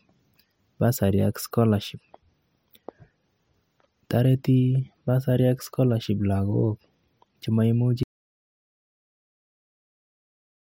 basari anako splashing Targeting basari ak skolaship lakok chemaimuchikei